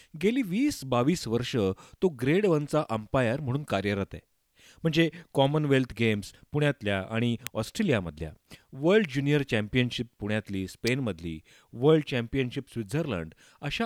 गेली वीस बावीस वर्ष तो ग्रेड वनचा अंपायर म्हणून कार्यरत आहे म्हणजे कॉमनवेल्थ गेम्स पुण्यातल्या आणि ऑस्ट्रेलियामधल्या वर्ल्ड ज्युनियर चॅम्पियनशिप पुण्यातली स्पेनमधली वर्ल्ड चॅम्पियनशिप स्वित्झर्लंड अशा